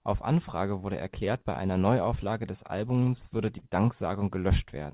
Auf Anfrage wurde erklärt, bei einer Neuauflage des Albums würde die Danksagung gelöscht werden.